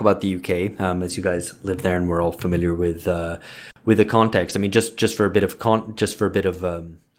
about the UK, um, as you guys live there and we're all familiar with uh, with the context. I mean, just just for a bit of con- just for a bit of um,